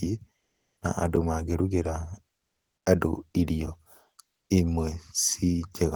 na andũ magĩrũgĩra andũ irio ĩmwe ci njega